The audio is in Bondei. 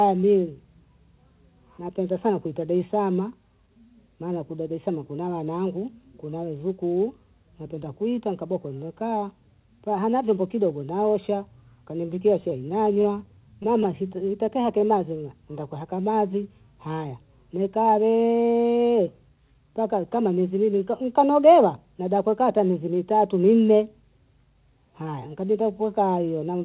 ndi napenda sana kuita Daslama, mana Daslama kuna bhana bhangu kuna wezukuu napenda kuita nkaboko nkukaa, hana vyombo kidogo naosha, kabimbikiwa chai nanywa mama utaukahake mazi, nda kuhaka mazi haya nekaa kama mezi bhili, nkanogewa nada kukaa hata mezi mitatu minne, haya nkabinda kukaayo nange